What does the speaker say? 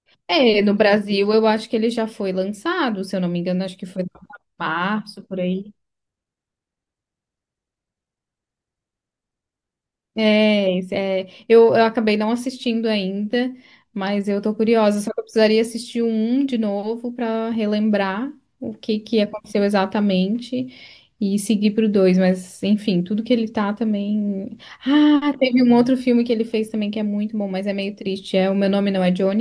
É, no Brasil eu acho que ele já foi lançado, se eu não me engano, acho que foi em março, por aí. É, esse- é, eu, eu acabei não assistindo ainda, mas eu tô curiosa, só que eu precisaria assistir um de novo para relembrar o que que aconteceu exatamente e seguir pro dois, mas enfim, tudo que ele tá também. Ah, teve um outro filme que ele fez também que é muito bom, mas é meio triste. É O Meu Nome Não É Johnny,